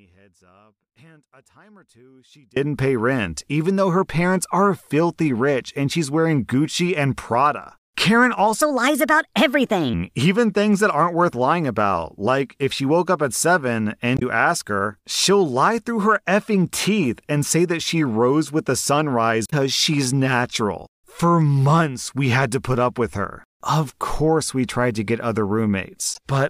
didn't pay rent, even though her parents are filthy rich and she's wearing Gucci and Prada. Karen also lies about everything, even things that aren't worth lying about. Like if she woke up at 7 and you ask her, she'll lie through her effing teeth and say that she rose with the sunrise because she's natural. For months, we had to put up with her. Of course, we tried to get other roommates. But